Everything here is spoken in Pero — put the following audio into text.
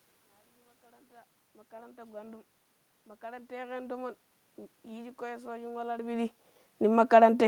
ne arji makaranta, makaranta gwandum makarata yokono tomon yiji koyeswa shin walla ti pidi nin makaranta